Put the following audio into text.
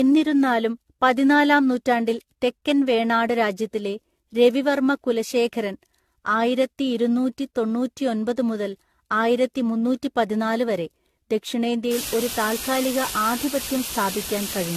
എന്നിരുന്നാലും, പതിനാലാം നൂറ്റാണ്ടിൽ തെക്കൻ വേണാട് രാജ്യത്തിലെ രവിവർമ്മ കുലശേഖരന് (ആയിരത്തിയിരുന്നൂറ്റി തൊണ്ണൂറ്റിയൊന്‍പത് മുതൽ ആയിരത്തിമുന്നൂറ്റിപതിനാല് വരെ) ദക്ഷിണേന്ത്യയിൽ ഒരു താൽക്കാലിക ആധിപത്യം സ്ഥാപിക്കാൻ കഴിഞ്ഞു.